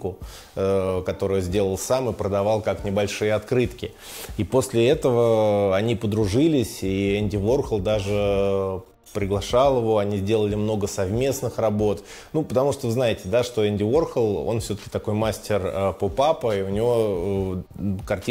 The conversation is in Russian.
э, которую сделал сам и продавал как небольшие открытки. И после этого они подружились, и Энди Ворхол даже приглашал его, они сделали много совместных работ. Ну, потому что знаете, да, что Энди Уорхол, он все-таки такой мастер э, папа, и у него э, картины